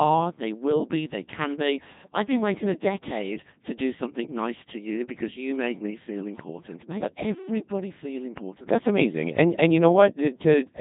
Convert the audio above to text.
are, they will be, they can be. I've been waiting a decade to do something nice to you because you made me feel important. Make that, everybody feel important. That's amazing. And and you know what? To, to